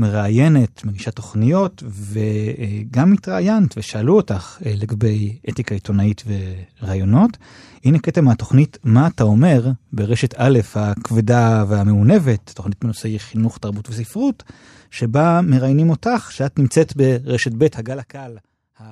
מראיינת, מגישה תוכניות, וגם התראיינת ושאלו אותך אה, לגבי אתיקה עיתונאית וראיונות. הנה קטע מהתוכנית "מה אתה אומר" ברשת א' הכבדה והמעונבת, תוכנית בנושאי חינוך, תרבות וספרות, שבה מראיינים אותך שאת נמצאת ברשת ב' הגל הקל,